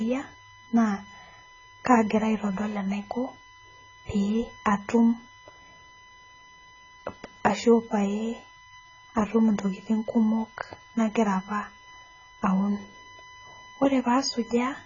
naa kaagira aitodol enaiko pee atu ashu pee atum intokitin kumok nagira apa aun, ore pee asujaa